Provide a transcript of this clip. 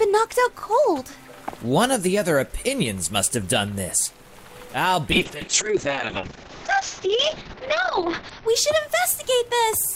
been knocked out cold. One of the other opinions must have done this. I'll beat the truth out of him. Dusty, no! We should investigate this!